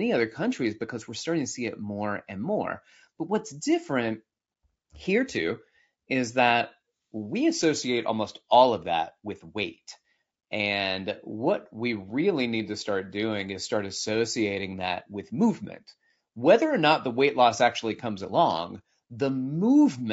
other countries because we're starting to see it more and more. But what's different here too is that we associate almost all of that with weight. And what we really need to start doing is start associating that with movement. Whether or not the weight loss actually comes along, the movement